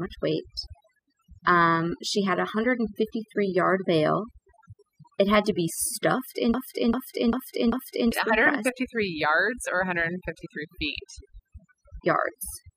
much weight. Um, she had a 153 yard veil, it had to be stuffed into 153 pressed. yards or 153 feet yards